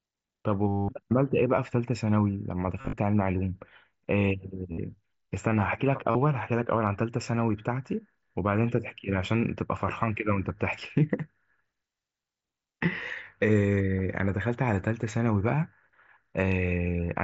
طب وكنت عملت ايه بقى في ثالثة ثانوي لما دخلت علم علوم إيه استنى هحكي لك اول هحكي لك اول عن ثالثة ثانوي بتاعتي وبعدين انت تحكي لي عشان تبقى فرحان كده وانت بتحكي إيه انا دخلت على ثالثة ثانوي بقى آه،